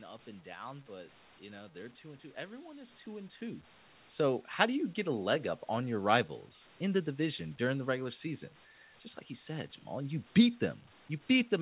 up and down, but you know, they're two and two. Everyone is two and two. So, how do you get a leg up on your rivals in the division during the regular season? Just like you said, Jamal, you beat them. You beat them